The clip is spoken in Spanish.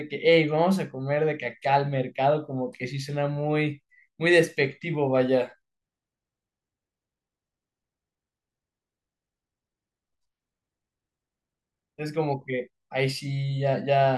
de que, hey, vamos a comer de que acá al mercado, como que sí suena muy, muy despectivo, vaya. Es como que ahí sí, ya, ya,